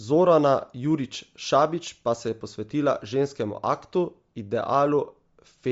Zorana Jurić Šabić pa se je posvetila ženskemu aktu, idealu